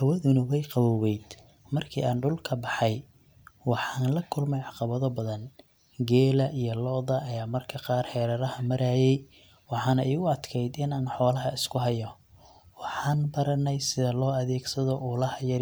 hawaduna way qaboweed. Markii aan dhulka baxay, waxaan la kulmay caqabado badan. Geela iyo lo’da ayaa marka qaar hareeraha marayay, waxaana igu adkaatay in aan xoolaha isku hayo. Waxaan baranay sida loo adeegsado ulaha yar